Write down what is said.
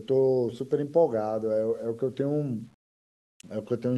estou super empolgado. É, o é o que eu tenho. um É o que eu tenho